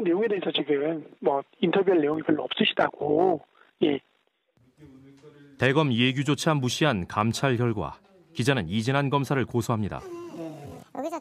내용에 대해서 지금 뭐 인터뷰할 내용이 별로 없으시다고 예. 대검 예규조차 무시한 감찰 결과 기자는 이진한 검사를 고소합니다. 네. 여기서